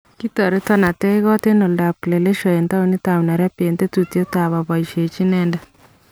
Kitoretan ateechkoot en oldo ab kieleshwa en towunitab Nairobi en tetutyetab abaisyeji inendet